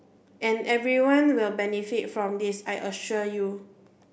and everyone will benefit from this I assure you